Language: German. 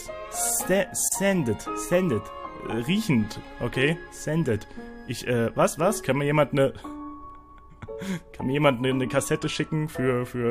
Sta send it. Send it. Äh, riechend. Okay? Send it. Ich, äh, was, was? Kann mir jemand eine... Kann mir jemand eine Kassette schicken für, für